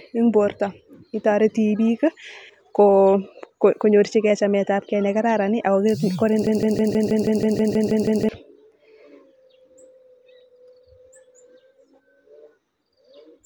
eng borto itoreti biik konyorchigei chametabkei ne kararan ako